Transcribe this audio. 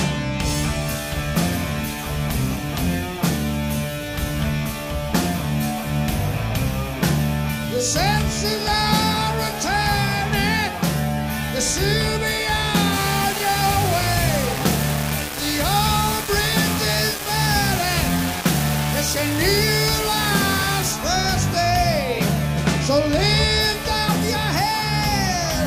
senses are returning. soon be on your way. The old bridge is burning. It's your new life's first day. So lift up your head